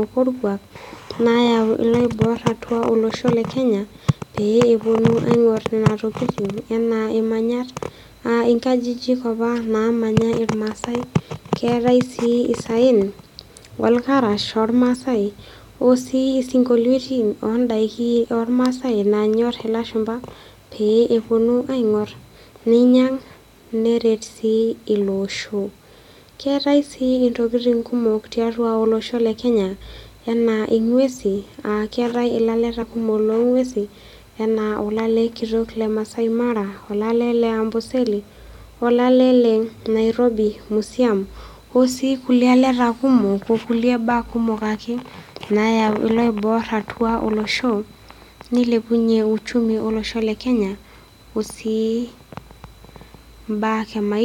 olkuak nayau iloibor atua olosho le Kenya pee ewuonu aing'or nena tokitin anaa imanyat, aa inkajijik opa namanya ilmaasai, keatai sii isaen, olkarash lolmaasai o sii isinkoliotin o ndaiki olmaasai nanyor ilashumba pee ewuonu aing'or neinyang', neret sii ilo osho. Keatai sii intokitin kumok tiatua olosho le Kenya anaa ing'uesi a keatai ilaleta kumok lolng'uesi, anaa olale kitok le Maasai Mara, olale le Amboseli olale le Nairobi Museum, o sii kulie aleta kumok o kulie baa kumok ake nayau iloibor atua olosho, neilepunye uchumi olosho le Kenya o sii mbaa e